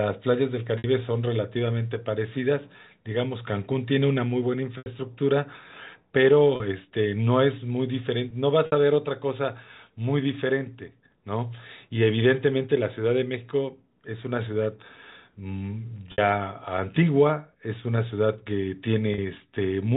playas del Caribe son relativamente parecidas. Digamos, Cancún tiene una muy buena infraestructura pero este, no es muy diferente, no vas a ver otra cosa muy diferente, ¿no? Y evidentemente la Ciudad de México es una ciudad mm, ya antigua, es una ciudad que tiene este,